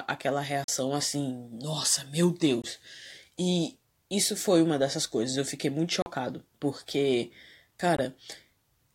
aquela reação assim, nossa, meu Deus. E isso foi uma dessas coisas. Eu fiquei muito chocado, porque, cara,